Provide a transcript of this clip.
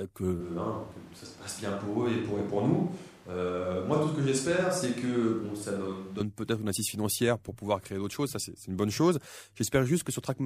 hein, que, ça se passe bien pour eux et pour et pour nous. moi, tout ce que j'espère, c'est que bon, ça donne, donne peut-être une assise financière pour pouvoir créer d'autres choses. Ça, c'est une bonne chose. J'espère juste que sur